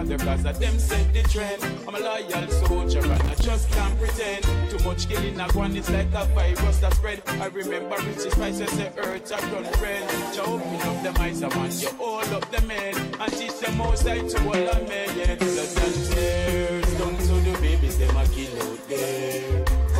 father Cause of them set the trend I'm a loyal soldier And I just can't pretend Too much killing a one It's like a virus that spread I remember Richie Spice When say earth I run friend You open up the minds, And man, you all up the men And teach them outside to all the men Yeah, blood and tears Down to the babies Them a kill out there